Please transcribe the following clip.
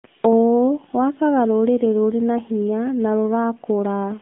ũũ wakaga rũrĩrĩ rũrĩ na hinya na rũrakũra.